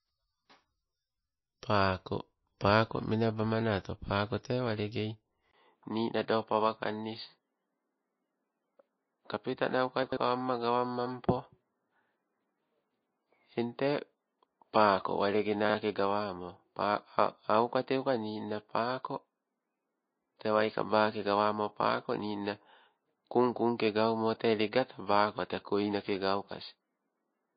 Pako, pako mena bamanato, pako te walegei, nii nado pawa kangniss, kapetanauka uka wamma gawammapo, eng tee pako walegenake gawamo. Pako auka teuka ninna pako, te waikaboke gawamo pako ninna, kungkung ke gaumo te lega tabako te koinake gankas.